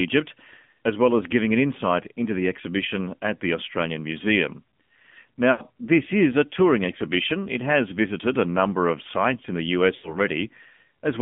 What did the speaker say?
Egypt, as well as giving an insight into the exhibition at the Australian Museum. Now, this is a touring exhibition. It has visited a number of sites in the US already, as